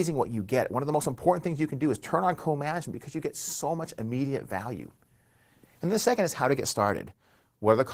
what you get. One of the most important things you can do is turn on co management because you get so much immediate value. And the second is how to get started. What are the